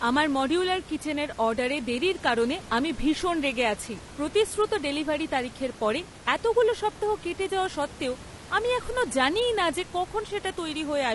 আমার মডিউলার কিচেনের অর্ডারে দেরির কারণে আমি ভীষণ রেগে আছি! প্রতিশ্রুত ডেলিভারি তারিখের পরে এতগুলো সপ্তাহ কেটে যাওয়া সত্ত্বেও আমি এখনও জানিই না যে কখন সেটা তৈরি হয়ে